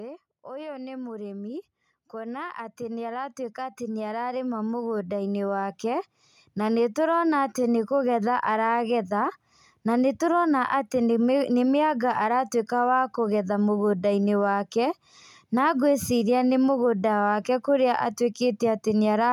ũyũ nĩ mũrĩmi, kuona atĩ nĩ arĩtuĩka atĩ nĩararĩma mũgũndainĩ wake, na nĩtũrona atĩ nĩkũgetha aragetha, na nĩtũrona atĩ nĩmĩ nĩmĩanga aratuĩka wa kũgetha mũgũndainĩ wake, na ngwĩciria nĩ mũgũnda wake kũrĩa atuĩkĩte atĩ